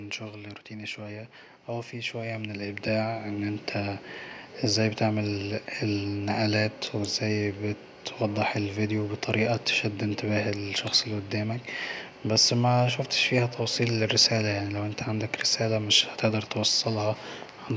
شغل روتيني شوية اه فيه شوية من الابداع أن انت ازاي بتعمل ال الهالات وازاي بتوضح الفيديو بطريقة تشد الشخص اللي قدامك بس مشوفتش فيها توصيل للرسالة يعني لو انت عندك رسالة مش هتقدر توصلها عن